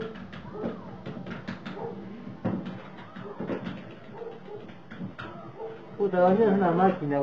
Puta, Daniel es una máquina,